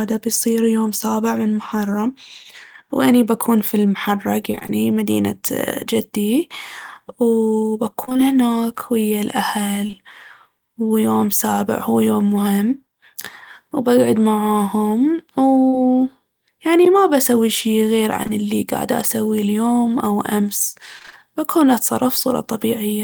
هذا بيصير سابع من محرم وأني بكون في المحرق يعني مدينة جدي. وبكون هناك ويا الأهل ويوم سابع هو يوم مهم. وبقعد معاهم يعني ما بسوي شي غير عن اللي قاعدة أسويه اليوم أو أمس، بكون أتصرف بصورة طبيعية